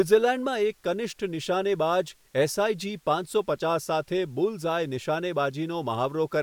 સ્વિટ્ઝર્લેન્ડમાં એક કનિષ્ટ નિશાનેબાજ એસઆઈજી પાંચસો પચાસ સાથે બુલ્સ આય નીશાનેબાજીનો મહાવરો